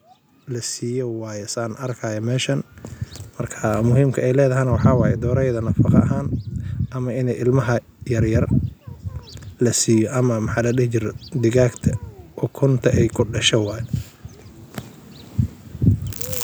lasiiyo waye saan arkaay meshan. Marka muhiimka ey leedhahana waxaa waye doreeyda nafaqa ahaan ama in ilmaha yaryar lasiiyo ama maxa ladihijire digaaga ukunta ey kudasho waye.